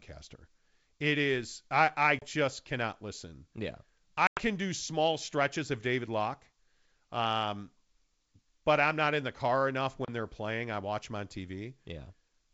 broadcaster. It is. I I just cannot listen. Yeah. I can do small stretches of David Locke, um, but I'm not in the car enough when they're playing. I watch them on TV. Yeah.